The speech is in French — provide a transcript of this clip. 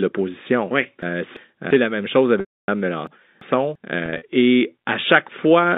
l'opposition. Oui. Euh, c'est la même chose avec Mme Melançon. Euh, et à chaque fois